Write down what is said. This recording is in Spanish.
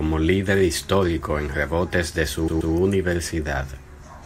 como líder histórico en rebotes de su universidad.